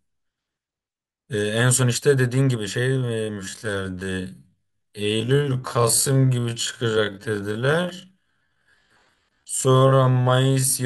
Ee, en son işte dediğin gibi şey vermişlerdi. Eylül Kasım gibi çıkacak dediler. Sonra Mayıs